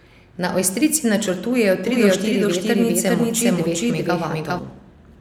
Na Ojstrici načrtujejo tri do štiri vetrnice moči dveh megavatov.